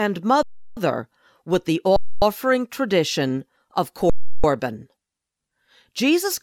and mother with the offering tradition of Corban. Jesus